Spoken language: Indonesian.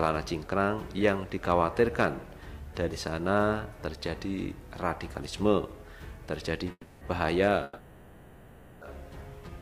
celana cingkrang yang dikhawatirkan dari sana terjadi radikalisme terjadi bahaya